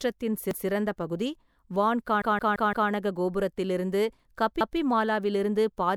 சிறந்த பகுதி, வான்காணக கோபுரத்திலிருந்து கப்பிமாலாவிலிருந்து பாதை